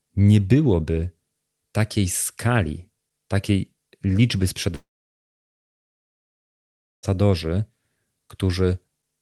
nie byłoby takiej skali, takiej liczby sprzedanych ambasadorzy, którzy